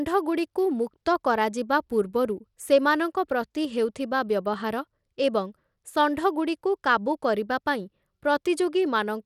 ଷଣ୍ଢଗୁଡ଼ିକୁ ମୁକ୍ତ କରାଯିବା ପୂର୍ବରୁ ସେମାନଙ୍କ ପ୍ରତି ହେଉଥିବା ବ୍ୟବହାର ଏବଂ ଷଣ୍ଢଗୁଡ଼ିକୁ କାବୁ କରିବାପାଇଁ ପ୍ରତିଯୋଗୀମାନଙ୍କ